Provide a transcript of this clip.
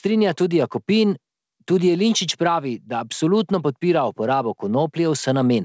strinja tudi Jakopin, tudi Jeleničič pravi, da absolutno podpira uporabo konoplje v vse namene.